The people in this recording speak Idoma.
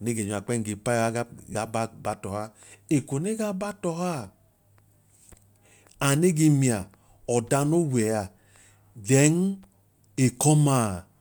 nẹ jẹnjuwa kpẹm ge pẹ waa ga ba tọhaa, eko ne ga ba t'ọhaa ane ge mia ọda no wẹa then